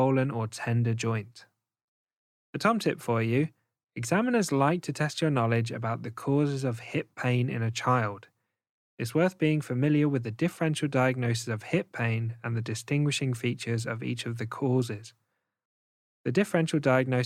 or tender joint. A Tom tip for you examiners like to test your knowledge about the causes of hip pain in a child it's worth being familiar with the differential diagnosis of hip pain and the distinguishing features of each of the causes. The differential diagnosis